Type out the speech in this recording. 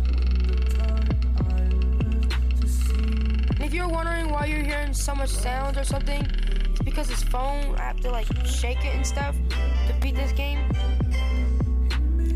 If you're wondering why you're hearing so much sound or something, it's because it's phone, I have to like shake it and stuff to beat this game.